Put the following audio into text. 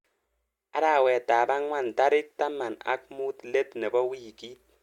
Arawetap angwan tarik taman ak mut let nebo wikit.